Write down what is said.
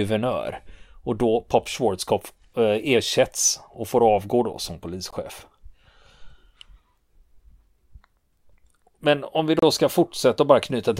guvernör. Och då Pop Schwarzkopf eh, ersätts och får avgå då som polischef. Men om vi då ska fortsätta och bara knyta